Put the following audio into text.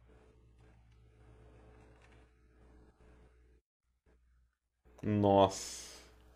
Nossa.